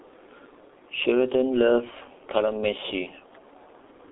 Sheridan loves